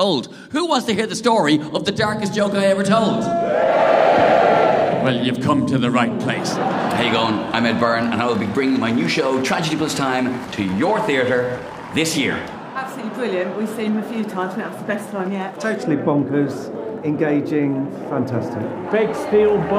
told. Who wants to hear the story of the darkest joke I ever told? Well, you've come to the right place. How you going? I'm Ed Byrne, and I will be bringing my new show, Tragedy Plus Time, to your theatre this year. Absolutely brilliant. We've seen him a few times, and that's the best time yet. Totally bonkers, engaging, fantastic. Big steel